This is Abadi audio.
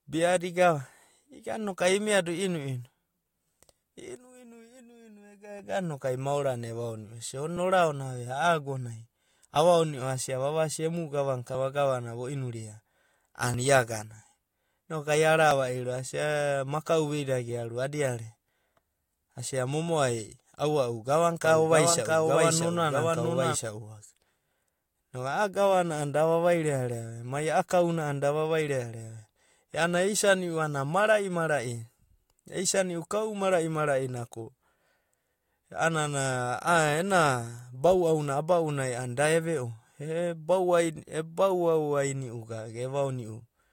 biada igava igana inok ai imiado i'inu'inu i'inu'inu ega egana inoku ai niarana evaono'u esia onina a'a agonai avanio asia vavasi emu gava ka vo inuria a'ana ia agana. Inok ai ara vairo asia a maka'u veidado gearu asia momo'ai aua'u gavan nonoanana ka ova isa'u. A'a gavana a'ana da vavairearea mai a'a kauna a'ana da vavairearea venia. Iana eisani'u kau marai mara'ina ko a'anana a'a ena bau'auna aba'unai a'ana da eve'o ebau ai, ebauau aini'u gaga evaono'u